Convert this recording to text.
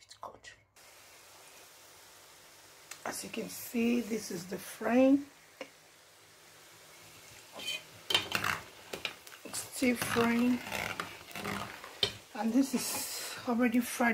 cut as you can see this is the frame it's still frame and this is already fried